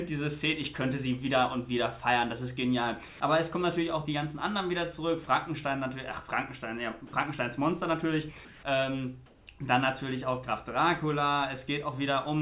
diese Szene, ich könnte sie wieder und wieder feiern. Das ist genial. Aber es kommen natürlich auch die ganzen anderen wieder zurück. Frankenstein natürlich, ach, Frankenstein, ja, Frankensteins Monster natürlich. Ähm, dann natürlich auch Graf Dracula. Es geht auch wieder um